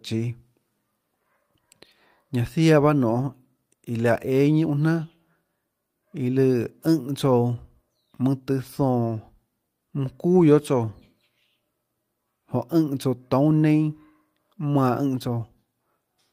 chíâ ñanã ziaã paâ nonê iã laã éâ ñúnã jnanà iã lùã ùnhã tsouã mønâ tøhê zoønã mønâ çuuà guiohà tsouã jonã ùnhã tsouã toúnâ neinâ manã ùnhã tsouã